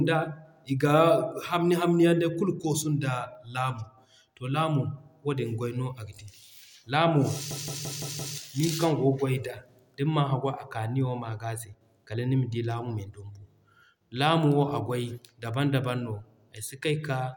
nda, iga hamni hamni yaŋ day kulu koosu nda Laamu. To Laamu, wadin goy no a ga te. Laamu nin kaŋ goo goy da, din mana haggoy a kaaniyo m'a g'a se kala nima di Laamu min dumbu. Laamu wo a goy daban daban no. Ay si kay k'a